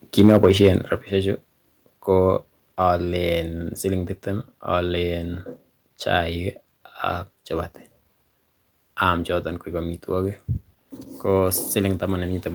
kiit ne aboishen rabisheju ko siling tiptem aalen chaik ak chapati aam choton koik amitwogik ko siling taman nemiten